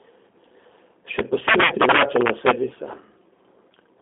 Še posebej pri vračanju servisa.